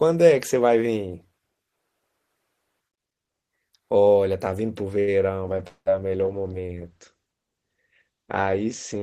Quando é que você vai vir? Olha, tá vindo pro verão, vai pegar melhor momento. Aí